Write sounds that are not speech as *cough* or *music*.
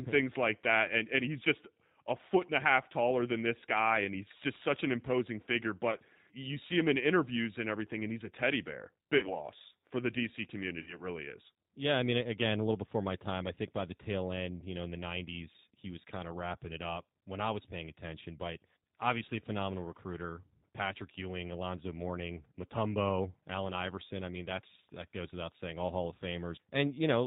and *laughs* things like that. And and he's just a foot and a half taller than this guy, and he's just such an imposing figure. But you see him in interviews and everything, and he's a teddy bear. Big loss for the DC community. really is. Yeah, I mean, again, a little before my time. I think by the tail end, you know, in the '90s, he was kind of wrapping it up when I was paying attention. But obviously, a phenomenal recruiter, Patrick Ewing, Alonzo Mourning, Mutombo, Allen Iverson. I mean, that's that goes without saying, all Hall of Famers. And you know,